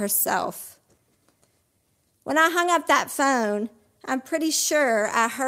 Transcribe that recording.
herself. When I hung up that phone, I'm pretty sure I heard